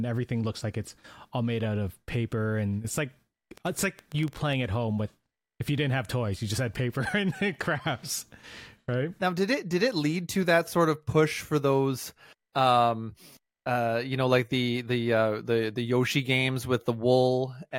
everything looks like it's all made out of paper, and it's like it's like you playing at home with if you didn't have toys, you just had paper and crafts, right? Now, did it did it lead to that sort of push for those? Um, uh, you know, like the the uh, the the Yoshi games with the wool,